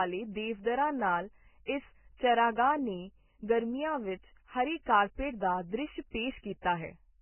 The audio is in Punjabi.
ਵਾਲੇ ਦੇਵਦਰਾਂ ਨਾਲ ਇਸ ਚਰਾਗਾਹ ਨੇ ਗਰਮੀਆਂ ਵਿੱਚ ਹਰੇ ਕਾਰਪੇਟ ਦਾ ਦ੍ਰਿਸ਼ ਪੇਸ਼ ਕੀਤਾ ਹੈ।